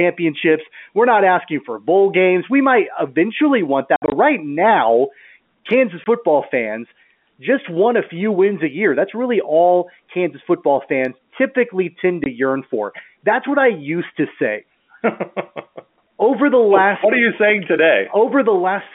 championships. We're not asking for bowl games. We might eventually want that, but right now, Kansas football fans just won a few wins a year. That's really all Kansas football fans typically tend to yearn for. That's what I used to say. over the last What are you saying today? Over the last